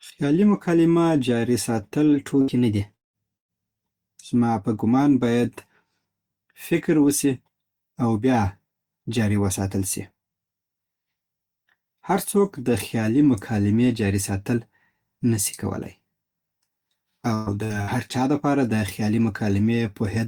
خیالی مکالمه جاری ساتل ټوکی نه دی زما په ګومان باید فکر وسی او بیا جاری وساتل سی هرڅوک د خیالی مکالمی جاری ساتل نه سی کولای او د هرچا د پاره دخ یالی مکمالی پوهیدل